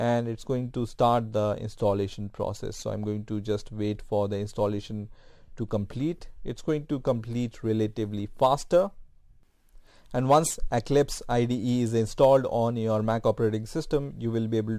and it's going to start the installation process so I'm going to just wait for the installation to complete it's going to complete relatively faster and once Eclipse IDE is installed on your Mac operating system you will be able